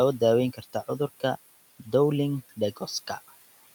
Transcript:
daawayn karta cudurka Dowling Degoska?